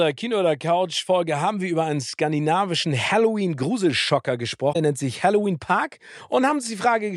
Kino oder Couch Folge haben wir über einen skandinavischen Halloween Gruselschocker gesprochen, der nennt sich Halloween Park und haben uns die Frage